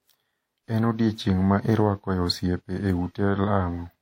En odiechieng` ma irwako e osiepe e ute lamo.